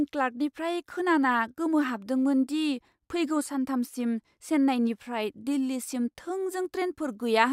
क्लार्कनिफ्राय खोनाना गोमोहाबदोंमोन दि फैगौ सानथामसिम चेन्नाईनिफ्राय दिल्लीसिम थोंजों ट्रेनफोर गैया